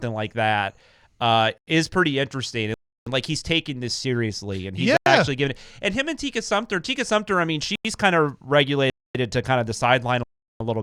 like that. Uh, is pretty interesting and like he's taking this seriously and he's yeah. actually giving it. And him and Tika Sumpter, Tika Sumpter, I mean, she's kind of regulated to kind of the sideline a little